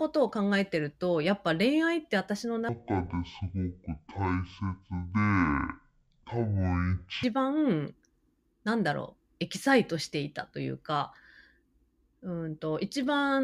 ことを考えてると、やっぱ恋愛って私の中ですごく大切で、多分一番、なんだろう、エキサイトしていたというか、うんと、一番